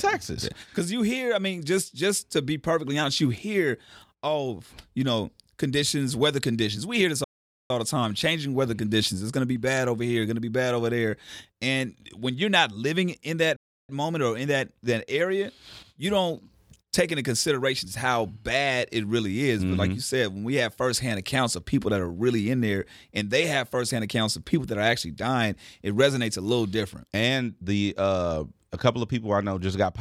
Texas? Because you hear, I mean, just just to be perfectly honest, you hear, oh, you know, conditions, weather conditions. We hear this all the time changing weather conditions. It's going to be bad over here, going to be bad over there. And when you're not living in that moment or in that, that area, you don't take into consideration how bad it really is. But mm-hmm. like you said, when we have firsthand accounts of people that are really in there and they have firsthand accounts of people that are actually dying, it resonates a little different. And the, uh, a couple of people I know just got